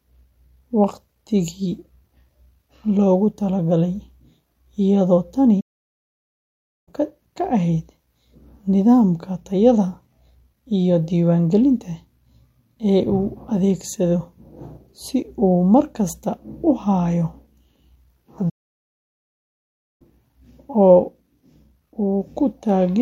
waqtigii loogu talagalay, iyadoo tani ka ahayd nidaamka tayada iyo diiwaangelinta ee uu adeegsado si uu markasta u hayo caddayn oo uu ku taageeri